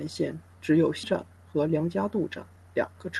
线只有向站和梁家渡站两个车